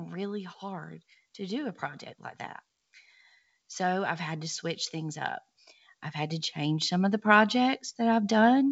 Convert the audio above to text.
really hard to do a project like that. So I've had to switch things up. I've had to change some of the projects that I've done,